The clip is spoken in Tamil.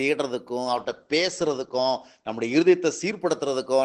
தேடுறதுக்கும் அவர்கிட்ட பேசுகிறதுக்கும் நம்முடைய இருதயத்தை சீர்படுத்துறதுக்கும்